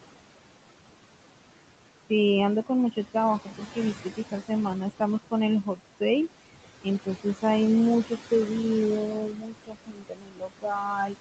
Sí, ando con mucho trabajo porque viste que esta semana estamos con el hot sale, entonces hay muchos pedidos, mucha gente en el local